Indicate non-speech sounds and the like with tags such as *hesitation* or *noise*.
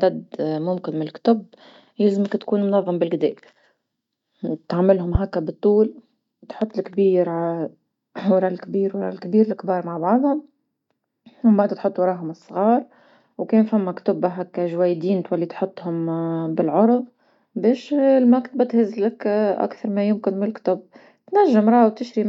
عدد ممكن من لكتوب يلزمك تكون منضم بلقدا، تعملهم هكا بطول وتحط لكبير *hesitation* ورا لكبير ورا لكبير، لكبار مع بعضهم منبعد تحط وراهم صغار وكان ثما كتب هكا جويدين تولي تحطهوم *hesitation* بالعرض باش المكتبة تنزلك أكثر ما يمكن من لكتب، تنجم راه تشري